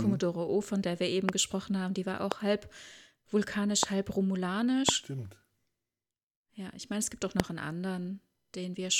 Commodore O, von der wir eben gesprochen haben, die war auch halb vulkanisch, halb romulanisch. Stimmt. Ja, ich meine, es gibt auch noch einen anderen, den wir